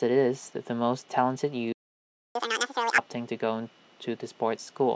IT is the most talented youth are not necessarily opting to go to the sports school